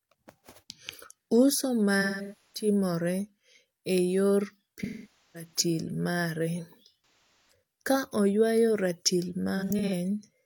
Uso mare timore e yor ratil mare. Ka oywayo ratil mang'eny